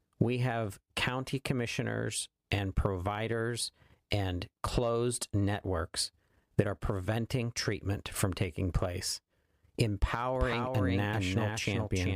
We have county commissioners and providers and closed networks that are preventing treatment from taking place. Empowering a national champion